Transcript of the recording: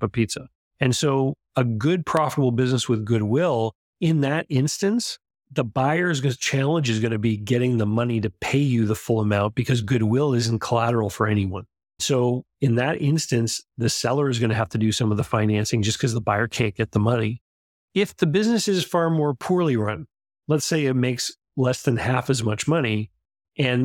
a pizza. And so a good profitable business with goodwill in that instance, the buyer's challenge is going to be getting the money to pay you the full amount because goodwill isn't collateral for anyone. So in that instance, the seller is going to have to do some of the financing just because the buyer can't get the money. If the business is far more poorly run, let's say it makes less than half as much money, and